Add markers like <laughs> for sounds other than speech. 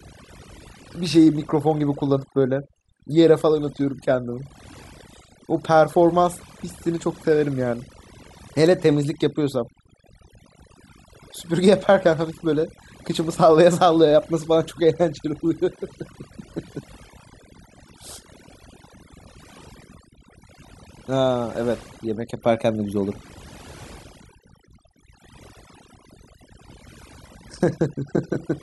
bir şeyi mikrofon gibi kullanıp böyle yere falan atıyorum kendimi. O performans hissini çok severim yani. Hele temizlik yapıyorsam. Süpürge <laughs> yaparken hafif böyle kıçımı sallaya sallaya yapması bana çok eğlenceli oluyor. <laughs> Ha, evet. Yemek yaparken de güzel olur.